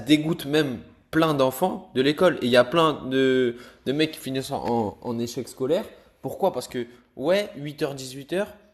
dégoûte même plein d'enfants de l'école. Et il y a plein de, de mecs qui finissent en, en échec scolaire. Pourquoi? Parce que, ouais, huit heures dix-huit heures,